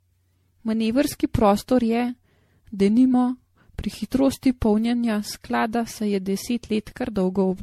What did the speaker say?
Manevrski prostor je, denimo, pri hitrosti polnjenja sklada, saj je deset let kar dolgo